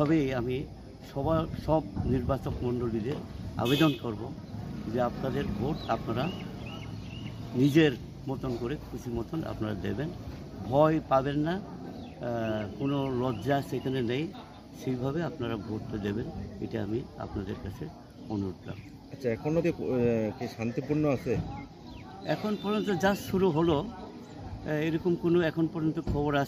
আমি সবার সব নির্বাচক মণ্ডলীদের আবেদন করব যে আপনাদের ভোট আপনারা নিজের মতন করে খুশি মতন আপনারা দেবেন ভয় পাবেন না কোনো লজ্জা সেখানে নেই সেইভাবে আপনারা ভোটটা দেবেন এটা আমি আপনাদের কাছে অনুরোধ রাখব আচ্ছা এখন অবধি কি শান্তিপূর্ণ আছে এখন পর্যন্ত যা শুরু হলো এরকম কোনো এখন পর্যন্ত খবর